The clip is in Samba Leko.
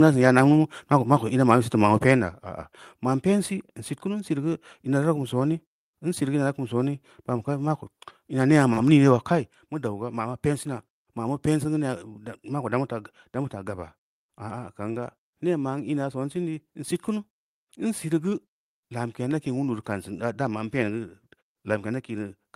da’a san ya’ana oʒun na ma gə ma’a ko-ma’a ko’o ina’a ma’an se top ma’an mu’u ma’a ən pensii an sitkunu’u an siri’i gə ina’a yeria da’a kum sone an sirii gə ina’a yerii da’a kun soné an siri ga na da’a kum sone ba’an pa’at ma’a ko’o ina’a ne’a’ ma’a ma nin ye wa’a kai mə daʊ ga’a ma’a mə pensii na’a ma’a ko’o da’a mə ta’a gaba’a da’a mə ta’a gaba á á kaunga’a ne a’ ma’an iga son seŋ dii an sitkunu an sitii fa lamke nda’a kan wundu’u ru’u kan san a da’a ma’an ken rə lamke nda’a kən ra